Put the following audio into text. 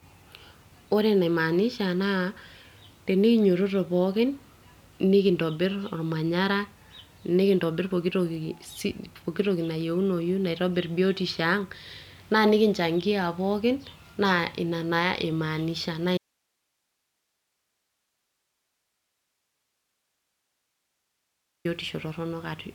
ore enaimanisha naa tenikinyiototo pookin nikintobirr ormanyara nikintobirr pokitoki nayieunoi naitobirr biotisho ang naa nikinchangia pookin naa ina naa imaanisha naa biotisho torronok